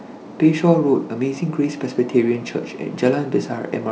Bayshore Road Amazing Grace Presbyterian Church and Jalan Besar M R